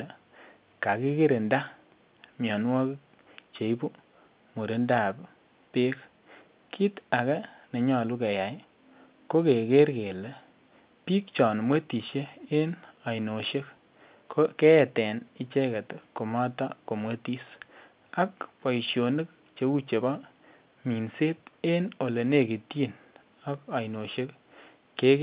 kakikirinda mianwogik cheibu beekab murindoo, ak kora kit age nenyolu keyai ko biik chomwetisiek en ainet keeten icheket komotomwetis ak boisionik cheu chebo minset en olenekityin ak ainosiek keker